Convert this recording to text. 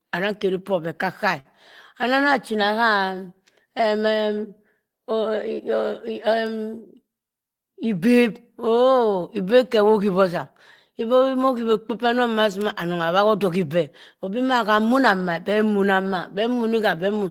arankeri poh beh kha agha e. Anana china ham ibeb oh ibeb ghe wo ghibhi ozam. Ibeb omo ghibhe ekpo panong ma si ma anong owaha odohi beh. Obima ham mmua amah e. Beh munni kha beh mun.